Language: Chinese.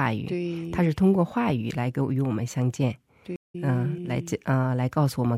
语，对，他是通过话语来给我与我们相见。对，嗯，来，这，呃，来告诉我们